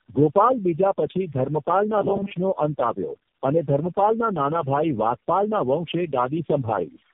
ગોપાલ બીજા પછી ધર્મપાલનાં વંશનો અંત આવ્યો અને ધર્મપાલનાં નાના ભાઈ વાકપાલનાં વંશે ગાદી સંભાળી.